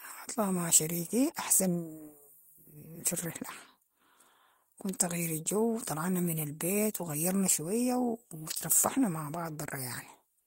حاطلع مع شريكي احسن في الرحلة، كون تغير الجو طلعنا من البيت و غيرنا شوية و اترفهنا مع بعض برا يعني.